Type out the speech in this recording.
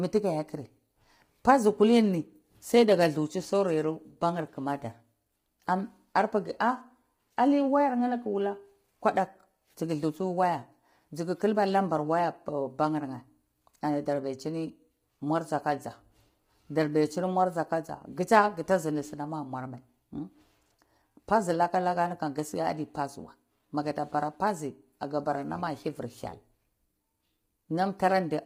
Mitika a kri bazi kulinini, sai kasa lusi, bangur kamadar, alai wayarka yiwa kwadak suku thlusi waya tsukur kilbar numbar y waya banqurye an dar baisini muarakassa. Kusa kidisini snam a muarye pasi laka baka ni adi pasiwa makabara paso kake bara nami a hibir hyel, am tra sini